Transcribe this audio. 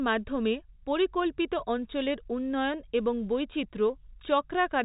মাধ্যমে পরিকল্পিত অঞ্চলের উন্নয়ন এবং বৈচিত্র্য চক্রাকারে